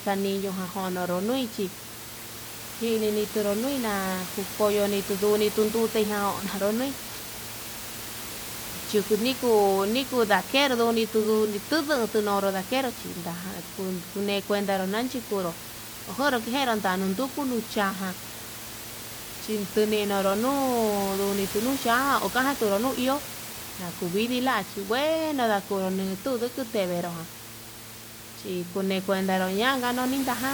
ikaniyo na'a njonoro nuiyi, njini tunrio nina nakukoyo nichiduu unitun ndute ján ononro no'í chikuu niku nikundake kenuni tuduu tunuu tunonro ndakero chindakundu nikuntaro nachinuru, ojonro kikero ndanuu nduu kunu chajan chintunuru nuu onduni nuuxhijan okaja tunro no iho, na kuvidii laxhi uhe nadakuru nuu ndu nduku neveró chikure kuentaro nikanun nintaján.